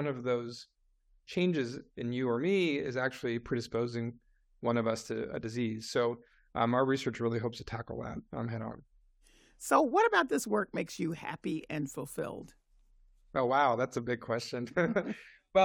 of those changes in you or me is actually predisposing one of us to a disease. So um, our research really hopes to tackle that um, head on. So, what about this work makes you happy and fulfilled? Oh, wow, that's a big question. well,